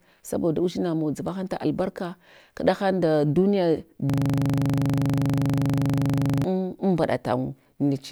saboda itdzina mava dzavahan ta albarka, kɗahan nda duniya an mɓaɗa tangu neche